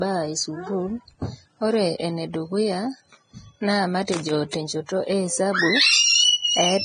imbaa esukuul ore enedukuya naa matejo tenchoto e esabu eetae